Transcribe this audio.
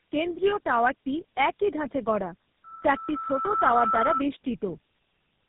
কেন্দ্রীয় টাওয়ারটি একই ধাঁচে গড়া, চারটি ছোট টাওয়ার দ্বারা বেষ্টিত।